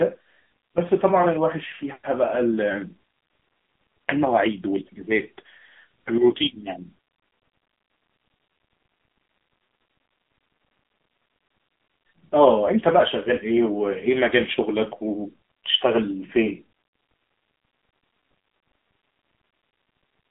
بس طبعا الوحش فيها بقى ال- المواعيد والاجازات الروتين يعني اه انت بقى شغال ايه وايه مجال شغلك وتشتغل فين